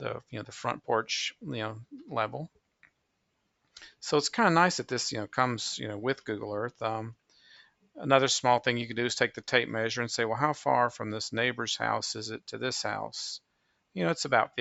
the you know the front porch you know level so it's kind of nice that this you know comes you know with Google Earth um, Another small thing you could do is take the tape measure and say, well, how far from this neighbor's house is it to this house? You know, it's about